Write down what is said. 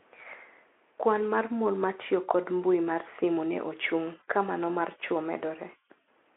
"Kwan mar mon matio kod mbui mar simu ne ochung' ka mano mar chwo medore."